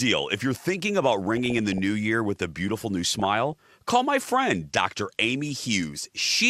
deal if you're thinking about ringing in the new year with a beautiful new smile, call my friend, Dr. Amy Hughes. She